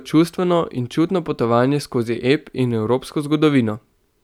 čustveno in čutno potovanje skozi ep in evropsko zgodovino.